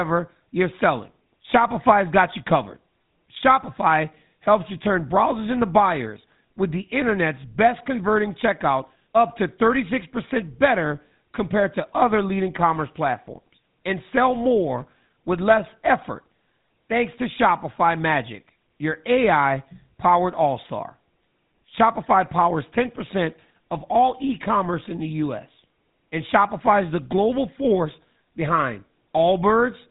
whatever you're selling. Shopify's got you covered. Shopify helps you turn browsers into buyers with the internet's best converting checkout up to 36% better compared to other leading commerce platforms and sell more with less effort thanks to Shopify Magic, your AI powered all star. Shopify powers 10% of all e commerce in the US, and Shopify is the global force behind Allbirds,